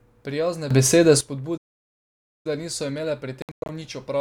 Prijazne besede spodbude niso imele pri tem prav nič